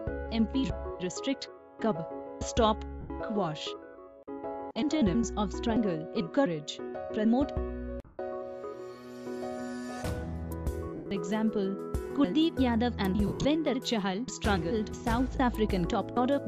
Hinder impede restrict Cub. Stop. Quash. Antonyms of strangle, encourage, promote. Example Kuldeep Yadav and Yugvendra Chahal strangled South African top order